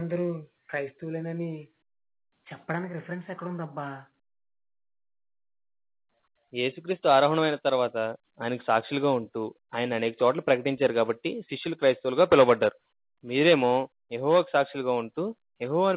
వారందరూ క్రైస్తవులేనని చెప్పడానికి రిఫరెన్స్ ఎక్కడుందబ్బా యేసుక్రీస్తు ఆరోహణమైన తర్వాత ఆయనకు సాక్షులుగా ఉంటూ ఆయన అనేక చోట్ల ప్రకటించారు కాబట్టి శిష్యులు క్రైస్తవులుగా పిలువబడ్డారు మీరేమో ఎహోవాకు సాక్షులుగా ఉంటూ ఎహో అని